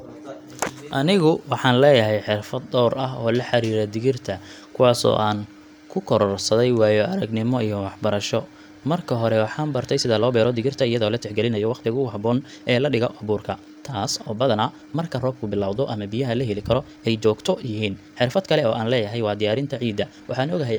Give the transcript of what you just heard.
Anigu waxaan leeyahay xirfad dhowr ah oo la xiriira digirta, kuwaas oo aan ku kororsaday waayo-aragnimo iyo waxbarasho. Marka hore, waxaan bartay sida loo beero digirta iyadoo la tixgelinayo waqtiga ugu habboon ee la dhigo abuurka — taas oo badanaa ah marka roobku bilowdo ama biyaha la heli karo ay joogto yihiin. Xirfad kale oo aan leeyahay waa diyaarinta ciidda. Waxaan ogahay